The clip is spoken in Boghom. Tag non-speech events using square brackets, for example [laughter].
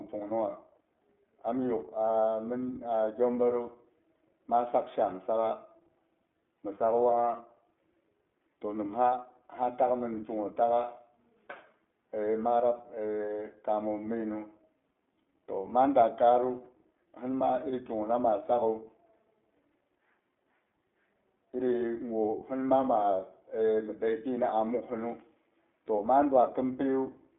ni pung nung ha am yugh a mhin a tyongbotdu ma sak shani sakha mhi sak wangha to nim ha ha takmin kiga taa [hesitation] ma rab kammom minu to ma da kaaddu hin ma iri kigu na ma sak hu iri gu hin ma ma [hesitation] mukhinmu to ma dwa khin pigu